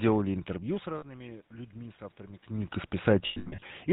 делали интервью с разными людьми, с авторами книг и с писателями, и